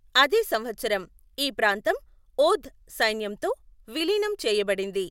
అదే సంవత్సరం ఈ ప్రాంతం ఓధ్ సైన్యంతో విలీనం చేయబడింది.